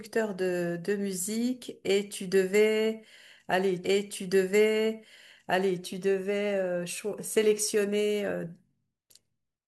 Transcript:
de, de musique et tu devais, allez, tu devais euh, cho- sélectionner euh,